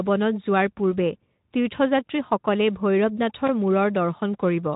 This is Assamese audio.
ভৱনত যোৱাৰ পূৰ্বে তীৰ্থযাত্ৰীসকলে ভৈৰবনাথৰ মূৰৰ দৰ্শন কৰিব।